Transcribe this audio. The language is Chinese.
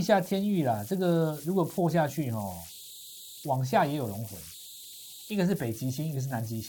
下天域啦，这个如果破下去吼。往下也有龙魂，一个是北极星，一个是南极